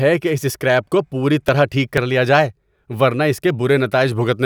ہے کہ اس سکریپ کو پوری طرح ٹھیک کر لیا جائے ورنہ اس کے برے نتائج بھگتنے